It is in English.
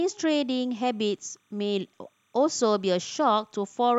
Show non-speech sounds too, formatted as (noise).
trading habits may (unintelligible) also be a shock to foreign